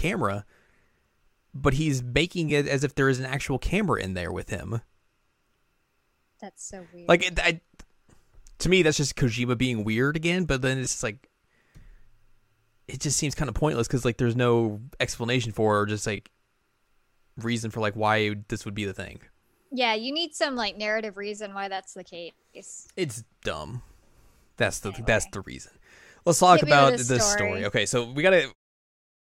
camera. But he's making it as if there is an actual camera in there with him. That's so weird. Like it, I, to me that's just Kojima being weird again, but then it's like it just seems kind of pointless cuz like there's no explanation for it or just like reason for like why this would be the thing. Yeah, you need some like narrative reason why that's the case. It's dumb. That's the anyway. that's the reason. Let's talk about this, story. story. Okay, so we gotta. There, thankfully,